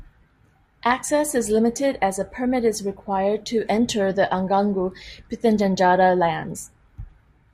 Access is limited as a permit is required to enter the Anangu Pitjantjatjara lands.